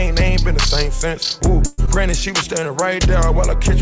they ain't been the same since. Ooh, granted she was standing right there while I catch